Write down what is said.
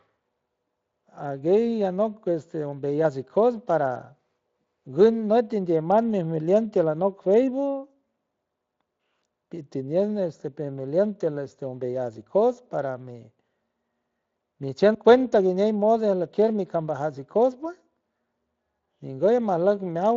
aguey anop este umbeyuts ikoots para nguy nuty tindie mat miembelo fiel umial facebook titiblemb este pelme liung tiel este umbeyuts ikoots para mi mi chan cuenta guiñey moder laquier mi cambaj ikoots pue nguy majluk